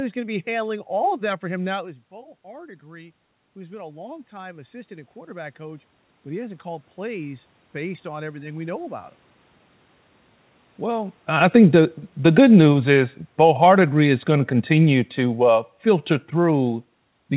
who's going to be handling all of that for him now is Bo Hardegree, who's been a long-time assistant and quarterback coach, but he hasn't called plays based on everything we know about him. Well, I think the the good news is Bo Hardegree is going to continue to uh, filter through the